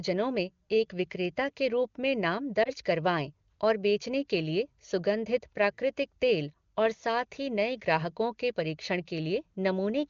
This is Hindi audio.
आयोजनों में एक विक्रेता के रूप में नाम दर्ज करवाएँ और बेचने के लिए सुगन्धित प्राकृतिक तेल, और साथ ही नए ग्राहकों के परीक्षण के लिए नमूने